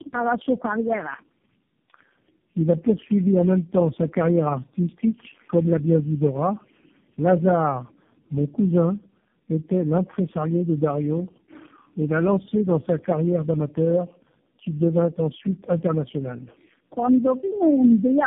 para su carrera. Il a poursuivi en même temps sa carrière artistique, comme l'a bien dit Dora. Lazare, mon cousin, était l'impresario de Dario et l'a lancé dans sa carrière d'amateur qui devint ensuite internationale. Quando vino un día